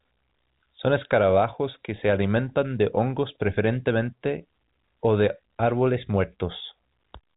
Son escarabajos que se alimentan de hongos preferentemente o de árboles muertos.